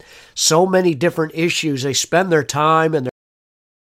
so many different issues. They spend their time and